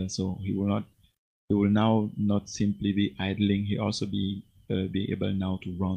so he will not he will now not simply be idling he also be uh, be able now to run